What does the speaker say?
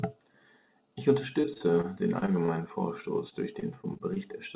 Ich unterstütze den allgemeinen Vorstoß durch den vom Berichterstatter